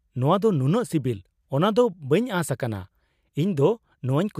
! ᱱᱚᱣᱟ ᱫᱚ ᱱᱩᱱᱟᱹᱜ ᱥᱤᱵᱤᱞ, ᱚᱱᱟ ᱫᱚ ᱵᱟᱹᱧ ᱟᱥ ᱟᱠᱟᱱᱟ ᱾ ᱤᱧ ᱫᱚ ᱱᱚᱣᱟᱧ